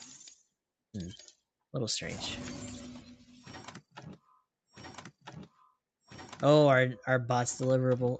Hmm. Little strange. Oh, our, our bot's deliverable.